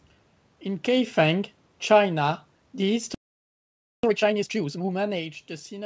In Kaifeng, China, the historic Chinese Jews who managed the